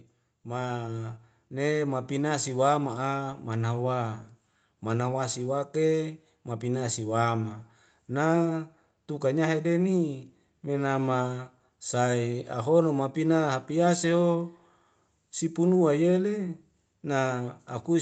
ma ne mapina si wama'a manawa manawa siwa ke mapina siwama na tukanya hedeni menama sai ahono mapina apeaseho sipunua yele na